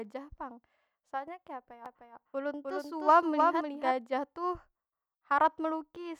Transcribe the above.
gajah pang. Soalnya kayapa yo? Ulun suah melihat gajah tuh, harat melukis.